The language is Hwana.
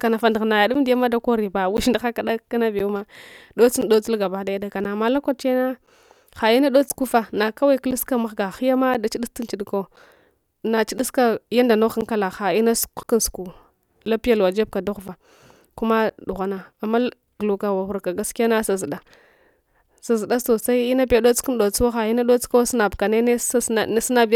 dakanafah ndaghannyad amdiyama dakori baushin hakudakana bewma dousun dorsulga ba daya kudakana amma lokachinys haina dotsukufa nakawaikuluska mahga ghuyams dachudus kun chuáko nachuduska yan dqnoghu ghankalaha hqina sukukaunsukuw lapya luwa jebka daghuva kuma dughuwanga amma gulua wurka gaskiyana sazuda sazuda sosai inape dotsuksun dolsuwe haina dol sukausunabukane ne sunabuyayunna